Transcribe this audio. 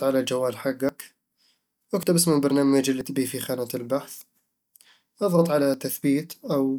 على الجوال حقك اكتب اسم البرنامج اللي تبيه في خانة البحث اضغط على "تثبيت" أو